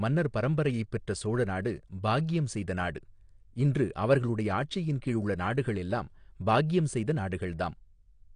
மன்னர் பரம்பரையைப் பெற்ற சோழ நாடு பாக்கியம் செய்த நாடு இன்று அவர்களுடைய ஆட்சியின் கீழ் உள்ள நாடுகள் எல்லாம் பாக்கியம் செய்த நாடுகள்தாம்.